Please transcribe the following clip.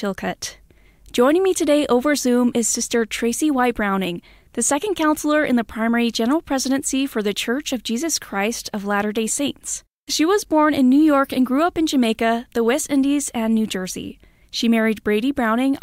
Chilcutt. Joining me today over Zoom is Sister Tracy Y. Browning, the second counselor in the primary general presidency for the Church of Jesus Christ of Latter day Saints. She was born in New York and grew up in Jamaica, the West Indies, and New Jersey. She married Brady Browning